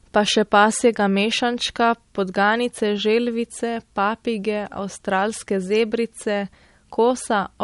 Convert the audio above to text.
Pa še pasjega mešančka, podganice, želvice, papige, avstralske zebrice, kosa,